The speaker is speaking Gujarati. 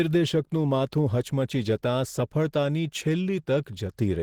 નિર્દેશકનું માથું હચમચી જતાં સફળતાની છેલ્લી તક જતી રહી.